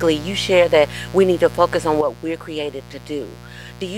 you share that we need to focus on what we're created to do. Do you